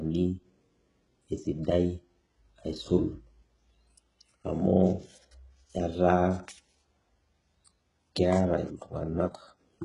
oropiyanibesidai aisul amu ataa keeta ltunganak